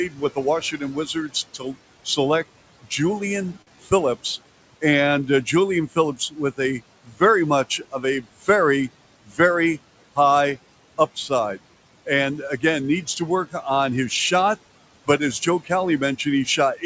with the Washington Wizards to select Julian Phillips and uh, Julian Phillips with a very much of a very, very high upside. And again, needs to work on his shot. But as Joe Cowley mentioned, he shot